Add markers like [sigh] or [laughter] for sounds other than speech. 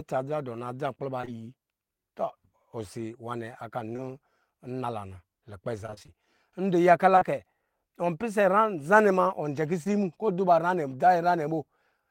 tsa adza dɔnɛ adza kplɔ ba ayi tɔ osi nwa nɛ akani nnala na, ndɔ yaka la kɛ ɔ pisɛ nyra nzanɛ ma ɔnjɛ kisi mu kɔ ɔduba dza nyinyra nɛ mu [hesitation]